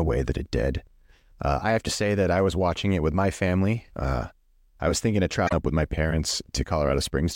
way that it did. Uh, I have to say that I was watching it with my family. Uh, I was thinking of traveling up with my parents to Colorado Springs